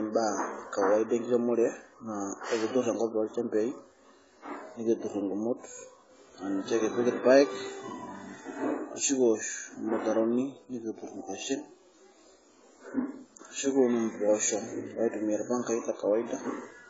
imbaa ekawaida enkiremore, na ekitur enkop tolchembei, nikitur igumot, aninche kipik irpaek, ashu kiwosh ilmutaroni. Nikitur inkwashen ashu kiun impoosho, aitumia irpankai le kawaida.